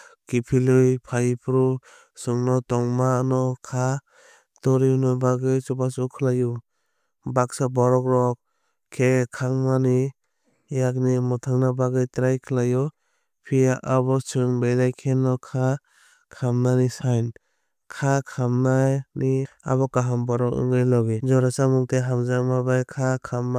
kiphilwi phaiphuru chwngno tongma no khá torwna bagwi chubachu khlaio. Baksa borokrok khe khangmani yakni mwthangna bagwi try khlaio phiya abo chwng belai kheno kha khammani sign. Kha khammani abo kaham abo borok wngmani logi. Jora chubamung tei hamjakma bai kha khamma